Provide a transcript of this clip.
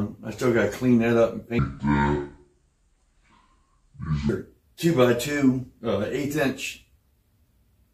I still got to clean that up and paint that. These are two by two, uh, eighth inch